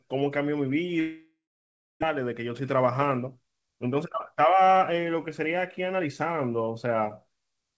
cómo cambió mi vida tal, desde que yo estoy trabajando. Entonces, estaba, estaba, eh, lo que sería aquí analizando, o sea,